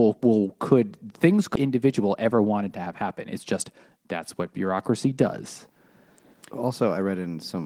will could things could individual ever wanted to have happen. It's just that's what bureaucracy does. Also, I read in some